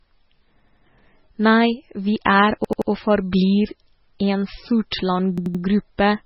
- Nei, vi er og forblir en Sortland-gruppe,